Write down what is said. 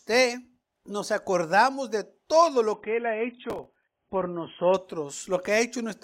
usted nos acordamos de todo lo que Él ha hecho por nosotros, lo que ha hecho en